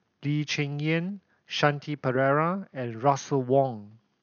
Lee Cheng Yan Shanti Pereira and Russel Wong